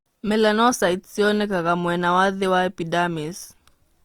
Melanocytes cionekaga mwena wa thĩ wa epidermis.